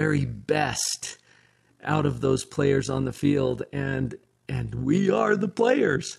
very best out of those players on the field. And and we are the players,